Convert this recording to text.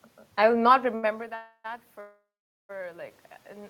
I will not remember that for like, uh, like yeah, you can't pay me